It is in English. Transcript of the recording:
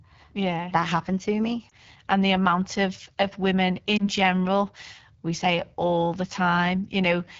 yeah that happened to me and the amount of of women in general we say it all the time you know